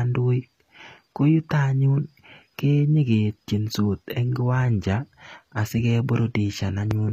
kandoik, ko yuto anyun kenyeketiensot eng kiwanja asikeburudishan anyun